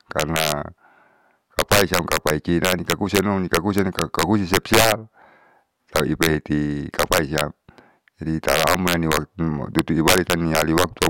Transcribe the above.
karna kapai siam kapai cina inta kusinom intakusinom kakusisepsial tautipeiti kapaisiam jadi carita awal waktu tutuiali waktu